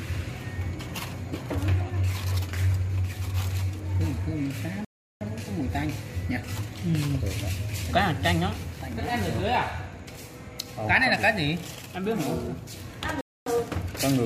mùi cá nó có mùi tanh nhỉ ừ. cá là chanh đó cái ăn ở dưới à Ồ, cá này là cá gì em biết không cá ngừ cá ngừ